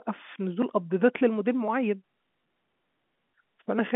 بيوقف نزول ابديتات للموديل معين فانا خايف